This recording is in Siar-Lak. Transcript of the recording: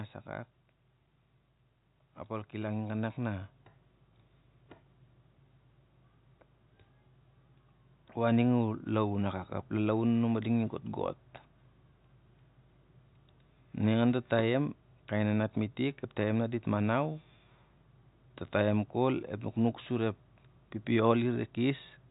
yas akak ap ol kilangi kanak u ading u lalaun akak ep lalaun anami ading i got got. Ningan to taiai, kai nanat metek ep taim na dit manau, fo faim kol ep naknak ep pipiol i rere kesak